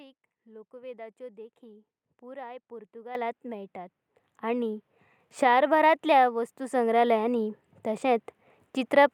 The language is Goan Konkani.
आनी मूल्यांचें प्रतिबिंबित करपी गिरेस्ता आनी खास्हेली तरेख्वार संस्कृताय आसां। थयाची एक परंपरा म्हळेयर लोकवेद परंपरिक लोकवेदाचो देखीपुराय पुर्तगाळांत मेळता। आनी शारामबूरतलेयान वस्तुसंग्राह्लायानी आनी